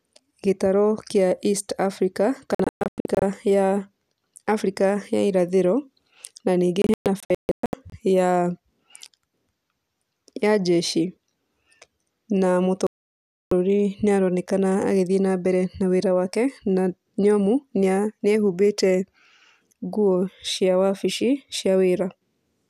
gĩtaru kĩa east africa kana africa ya, africa ya irathĩro, na ningĩ hena bendera ya, ya jeshi. Na mũtongoria bũrũri nĩ aronekana agĩthiĩ na mbere na wĩra wake na nĩ amu nĩa, nĩ ehumbĩte nguo cia wabici cia wĩra.